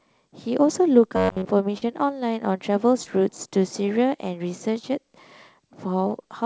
he also look up information online on travels routes to Syria and researched for how